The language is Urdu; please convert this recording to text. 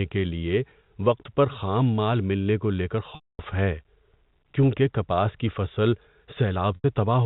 کے لیے وقت پر خام مال ملنے کو لے کر خوف ہے، کیونکہ کپاس کی فصل سیلاب سے تباہ